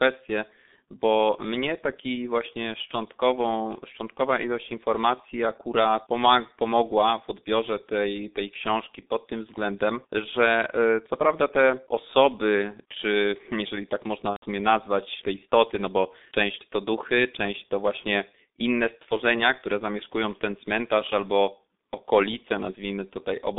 kwestię bo mnie taki właśnie szczątkową, szczątkowa ilość informacji akurat pomag- pomogła w odbiorze tej, tej książki pod tym względem, że e, co prawda te osoby, czy jeżeli tak można sumie nazwać te istoty, no bo część to duchy, część to właśnie inne stworzenia, które zamieszkują ten cmentarz albo okolice, nazwijmy tutaj, obok